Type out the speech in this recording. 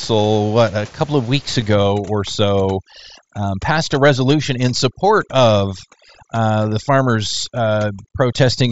Council, what a couple of weeks ago or so, um, passed a resolution in support of uh, the farmers uh, protesting